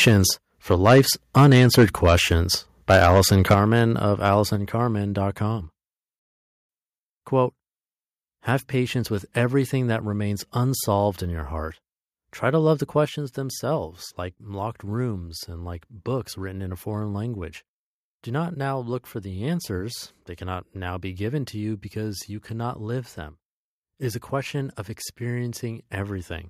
Patience for Life's Unanswered Questions by Allison Carmen of AllisonCarmen.com. Quote Have patience with everything that remains unsolved in your heart. Try to love the questions themselves, like locked rooms and like books written in a foreign language. Do not now look for the answers. They cannot now be given to you because you cannot live them. It is a question of experiencing everything.